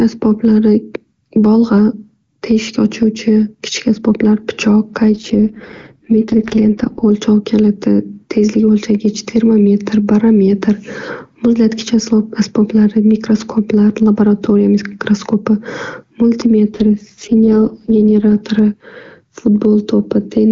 asboblari, bolg'a teshik ochuvchi. Kichik asboblar, pichoq, qaychi, metriklienta o'lchov kaliti, tezlik o'lchagich, termometr, barametr, muzlatgich asboblari, mikroskoplar, labaratoriya mikroskopi, multimetr, sinial generatori, futbol to'pi,